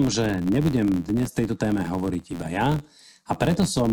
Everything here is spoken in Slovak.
že nebudem dnes tejto téme hovoriť iba ja a preto som